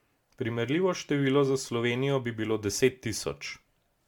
Primerljivo število za Slovenijo bi bilo deset tisoč.